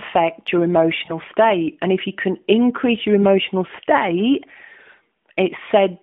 affect your emotional state. And if you can increase your emotional state, it's said